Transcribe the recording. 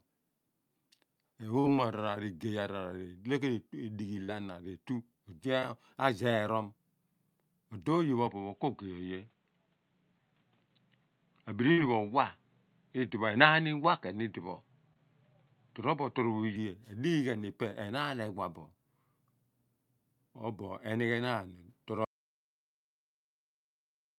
omo egey araar llo ke dighi ilo ana retw odi a zerom odo oye di arool idipho ko gey oye abiri ni pho owha enaan i wha o do oye pho o p o pho tro bo tro bo aye adi ghi ghan ipe enaan pho rewabo obo enighenaan tro